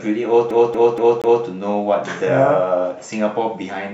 pretty old to know what the Singapore behind the